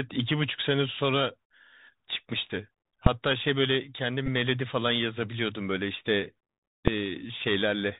evet iki buçuk sene sonra çıkmıştı. Hatta şey böyle kendim melodi falan yazabiliyordum böyle işte e, şeylerle.